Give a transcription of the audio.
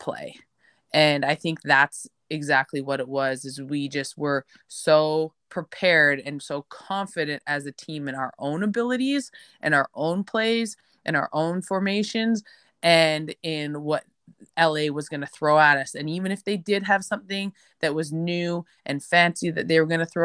play. And I think that's exactly what it was is we just were so prepared and so confident as a team in our own abilities and our own plays and our own formations and in what LA was going to throw at us. And even if they did have something that was new and fancy that they were going to throw